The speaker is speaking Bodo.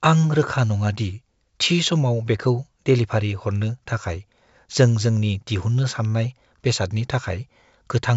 आं रोखा नङा दि थि समाव बेखौ डेलिभारि हरनो थाखाय जों जोंनि दिहुननो साननाय बेसादनि थाखाय